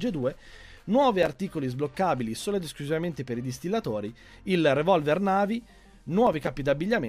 2, nuovi articoli sbloccabili solo ed esclusivamente per i distillatori, il revolver navi, nuovi capi d'abbigliamento